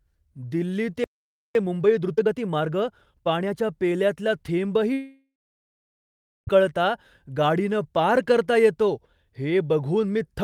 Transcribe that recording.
दिल्ली ते मुंबई द्रुतगती मार्ग पाण्याच्या पेल्यातला थेंबही हिंदकळता गाडीनं पार करता येतो हे बघून मी